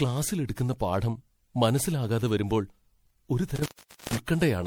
ക്ലാസ്സിൽ എടുക്കുന്ന പാഠം മനസ്സിലാകാതെ വരുമ്പോൾ ഒരുതരം ഉൽകൺഠയാണ്.